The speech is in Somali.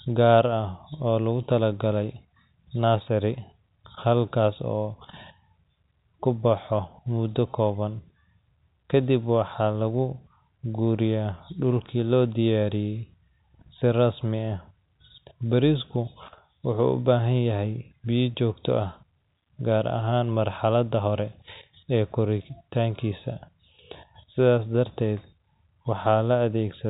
gaar ah oo loogu talagalay nursery, halkaas oo uu ku baxo muddo kooban, ka dibna waxaa lagu guuriyaa dhulkii loo diyaariyay si rasmi ah. Bariisku wuxuu u baahan yahay biyo joogto ah, gaar ahaan marxaladda hore ee koritaankiisa, sidaas darteed waxaa la adeegsadaa